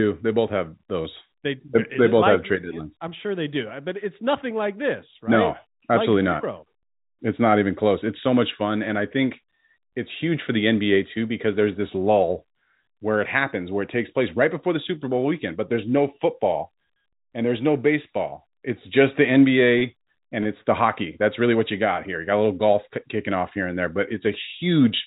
do. They both have those. They they, they both like, have trade deadlines. I'm sure they do, but it's nothing like this, right? No, absolutely like not. It's not even close. It's so much fun, and I think it's huge for the NBA too because there's this lull where it happens, where it takes place right before the Super Bowl weekend, but there's no football and there's no baseball. It's just the NBA and it's the hockey. That's really what you got here. You got a little golf kicking off here and there, but it's a huge